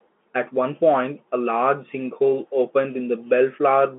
At one point a large sinkhole opened in the Bellflower